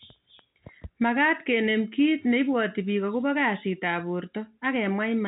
Magat kenem kit neibwati bik akobo kasit ab borto agemwa